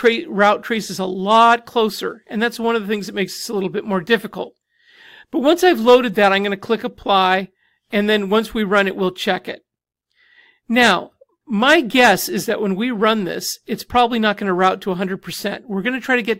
tra route traces a lot closer, and that's one of the things that makes this a little bit more difficult. But once I've loaded that, I'm going to click apply, and then once we run it, we'll check it. Now, my guess is that when we run this, it's probably not going to route to 100%. We're going to try to get